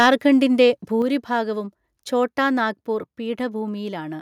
ജാർഖണ്ഡിന്റെ ഭൂരിഭാഗവും ഛോട്ടാ നാഗ്പൂർ പീഠഭൂമിയിലാണ്.